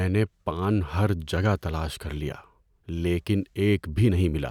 نے پان ہر جگہ تلاش کر لیا لیکن ایک بھی نہیں ملا۔